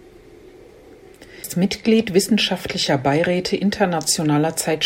ist Mitglied wissenschaftlicher Beiräte internationaler